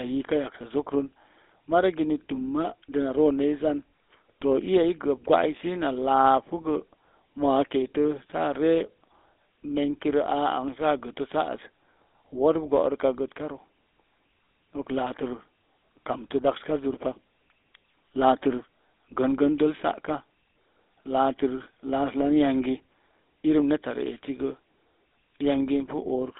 yaksa zokrən. Maragini tumma dəna roon nən izan to iya i gap gwa'ai si ina laapugə moa a keetə saa ree menkirə saa gətə sa'az worub go'ruka gətkarə nok laatər kamtə daksha zur pa laatər gən gən dəl sa'ka, laatər laaslan yangi irin nettari eti gə yaugi ipu oorukro